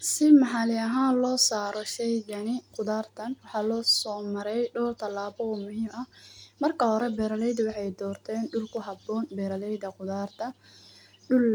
Si maxalli ahaan loo saaro sheygani khudaartan waxaa loo soo maray dhowr tillabo oo muhiim ah .Marka hore beralayda waxeey doorteen dhul ku habbboon beralayda khudaarta dhul